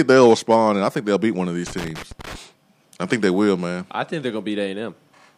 they'll respond, and I think they'll beat one of these teams. I think they will, man. I think they're gonna beat A and M.